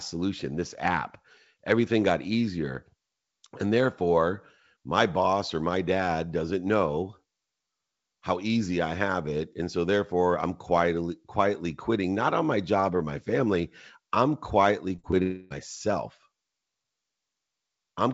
solution, this app. Everything got easier. And therefore, my boss or my dad doesn't know how easy I have it. And so therefore I'm quietly quietly quitting, not on my job or my family. I'm quietly quitting myself. I'm